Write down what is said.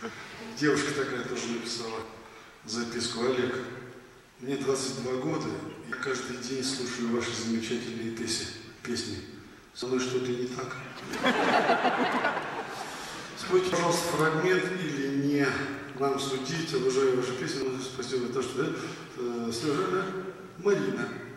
девушка такая тоже написала записку. Олег, мне 22 года, каждый день слушаю ваши замечательные песни. песни. Со мной что-то не так. Спойте, пожалуйста, фрагмент или не нам судить, обожаю ваши песни. но ну, спасибо за то, что да? Э, э, Марина,